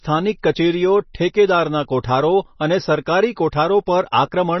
સ્થાનિક કચેરીઓ ઠેકેદારના કોઠારો અને સરકારી કોઠારો પર આક્રમણ